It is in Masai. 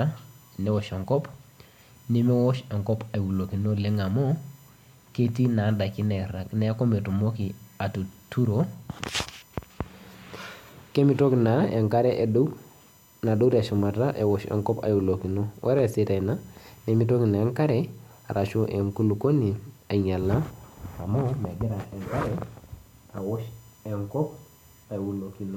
tewosh enkop, nemeosh enkop aiulokilo amu ketii naa indaiki nairagita, neeku metumok atuturo, kemitoki naa enkare naduo teshumata ewosh enkop aiulokilo, oree esita ina nimitoki enkulukuoni ainyiala amu amitoki enkare ewosh enkop aiulokino